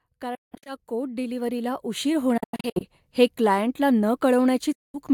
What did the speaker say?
कारण आमच्या कोड डिलिव्हरीला उशीर होणार आहे हे क्लायंटला न कळवण्याची चूक